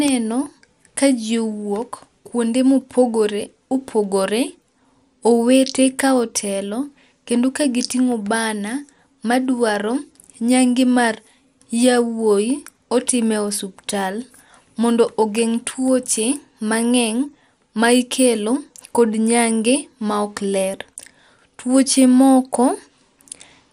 Aneno ka ji owuok kuonde mopogore opogore owete ka otelo kendo ka giting'o banner madwaro nyange mar yawuoyi otim e osuptal mondo ogeng' tuoche mang'eny ma ikelo kod nyange maok ler. Tuoche moko